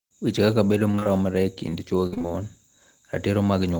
Weche kaka bedo maromre e kind chwo gi mon, ratiro mag